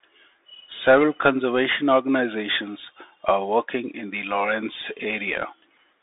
Several conservation organizations are working in the Lorentz area.